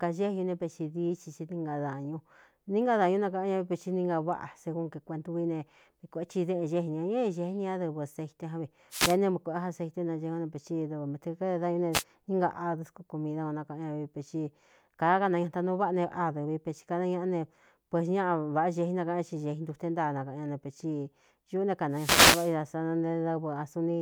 kagéꞌ ñu ne pexi dií tsi ɨ níngadañu níngadāñu nakaꞌan ña vé peti nínga váꞌā sekún kē kuēntu vií ne vekuēetsi i déꞌen gée ñā ña é gee ña ña dɨvɨ seite ján vi ve ne m kuēꞌéj a seite nace ñá ne pechí i dɨv matekáde dañú ne nínga adɨ kkumi da o nakaꞌan ña vpei kāá kanañata nuu váꞌa ne ádɨvipeci kanañaꞌa ne pues ñaꞌ vāꞌá ñēí nakaꞌan ñá ti gēꞌi ntute ntáa nakaꞌan ñá ne pecsíi ñuꞌú né kanañata nuu váꞌa i da sana ne dɨvɨ a su ni